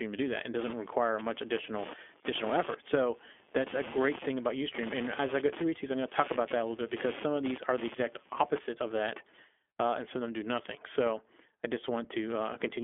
to do that and doesn't require much additional additional effort. So that's a great thing about Ustream. And as I go through each of these, I'm going to talk about that a little bit because some of these are the exact opposite of that, uh, and some of them do nothing. So I just want to uh, continue